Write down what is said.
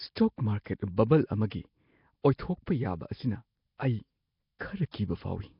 Stock market ꯕꯕꯜ ꯑꯃꯒꯤ ꯑꯣꯏꯊꯣꯛꯄ ꯌꯥꯕ ꯑꯁꯤꯅ ꯑꯩ ꯈꯔ ꯀꯤꯕ ꯐꯥꯎꯏ꯫